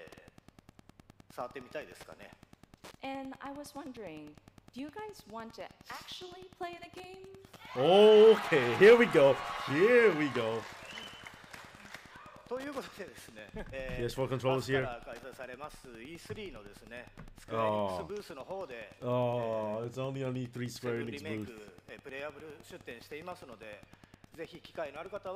I was wondering, do you guys want to actually play the game? Okay, here we go. Here we go. ということでですね、えー、PS4 controllers here. から開催されます E3 のですね、スクエアエニックスブースの方で、oh, えー、it's only on E3 Square Enix booth. リメイク、えー、プレイアブル出展していますので、ぜひ機会のある方